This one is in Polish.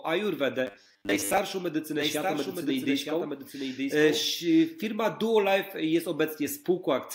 Ayurvedę, najstarszą medycynę świata, medycynę indyjską. E, firma DuoLife jest obecnie spółką